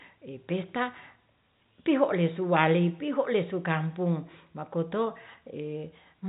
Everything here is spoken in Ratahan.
pesta pihole suwaley, pihole su kampung. makoto